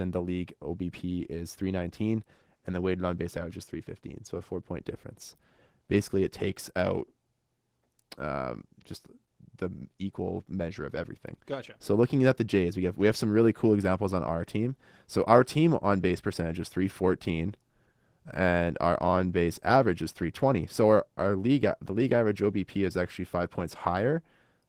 the league OBP is 319 and the weighted on base average is 315, so a four point difference. Basically, it takes out um, just the equal measure of everything. Gotcha. So looking at the Jays, we have we have some really cool examples on our team. So our team on base percentage is 314 and our on base average is 320. So our, our league the league average OBP is actually 5 points higher